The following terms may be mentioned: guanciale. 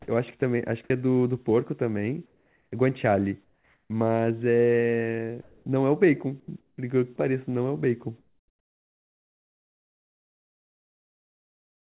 eu acho que também, acho que é do, do porco também, é guanciale. Mas é, não é o bacon, por incrível que pareça, não é o bacon.